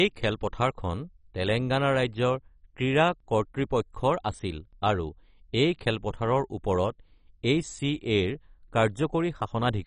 এই খেলপথাৰখন তেলেংগানা ৰাজ্যৰ ক্ৰীড়া কৰ্তৃপক্ষৰ আছিল, আৰু এই খেলপথাৰৰ ওপৰত এইচচিএৰ কাৰ্য্যকৰী শাসনাধিকাৰ